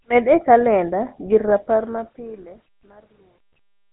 med e kalenda gir rapar ma pile mar luoko